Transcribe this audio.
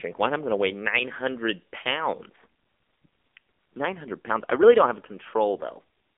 drink wine. I'm going to weigh 900 pounds. 900 pounds. I really don't have control, though.